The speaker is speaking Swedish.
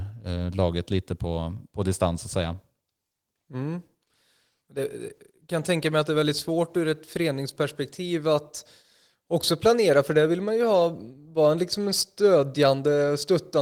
laget lite på, på distans så att säga. Mm det, kan tänka mig att det är väldigt svårt ur ett föreningsperspektiv att också planera, för det vill man ju ha, vara en, liksom en stödjande, stöttande